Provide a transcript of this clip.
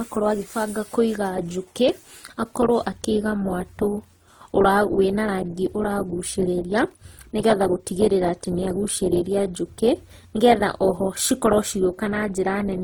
arakorwo agĩbanga kũiga njũkĩ akorwo akĩiga mwatũ wĩna rangi ũragucĩrĩria, nĩgetha gũtigĩrĩra atĩ nĩagucĩrĩria njũkĩ, nĩgetha o ho cikorwo cigĩũka na njĩra nene